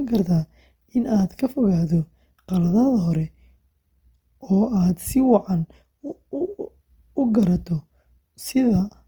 kartaa in aad ka fogaato khaladaad hore oo aad si wacan u garato sida